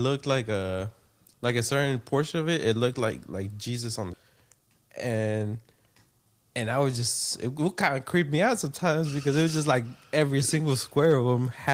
looked like a like a certain portion of it, it looked like like Jesus on the and and I was just it would kind of creep me out sometimes because it was just like every single square of them had